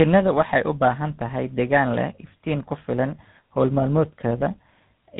Shinnidu waxay u baahan tahay deegaan leh iftiin ku filan hawl maalmeedkooda